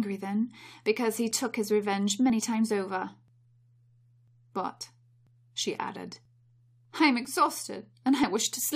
angry then, because he took his revenge many times over. But, she added, I am exhausted, and I wish to